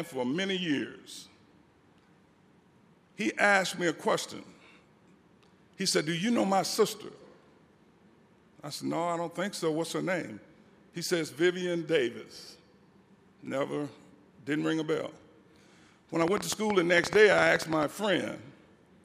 for many years, he asked me a question. He said, Do you know my sister? I said, No, I don't think so. What's her name? He says, Vivian Davis. Never, didn't ring a bell. When I went to school the next day, I asked my friend,